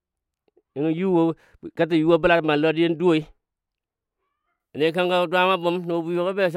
nənga yu wo kata yu a bɔla amal dadiyab duwoi wuni kənkəi dwama bum no bwiyo ga be